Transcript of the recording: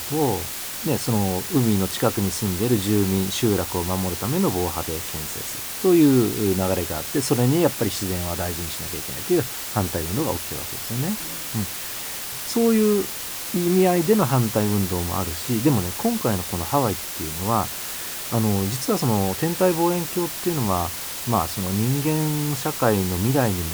と、ね、その海の近くに住んでいる住民集落を守るための防波堤建設という流れがあってそれにやっぱり自然は大事にしなきゃいけないという反対運動が起きてるわけですよね。うん、そういう意味合いでの反対運動もあるしでもね今回のこのハワイっていうのはあの実はその天体望遠鏡っていうのはまあその人間社会の未来に向